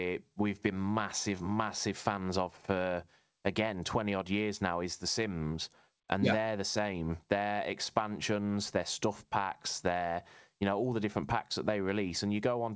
we've been massive, massive fans of for again twenty odd years now is The Sims, and yeah. they're the same. Their expansions, their stuff packs, their you know all the different packs that they release, and you go on